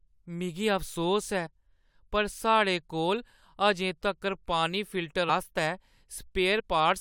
मिगी अफसोस ऐ पर साढ़े कोल अजें तक्कर पानी फिल्टर आस्तै स्पेयर पार्ट्स